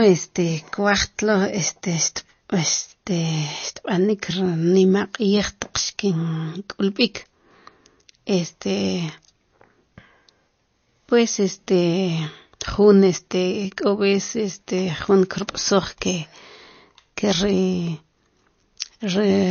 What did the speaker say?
este qajtlo este este este xb'anik ri nimaq'ij taq xkink'ulb'ik' este pues este jun este k'oves este jun kb'us ke ke ri ri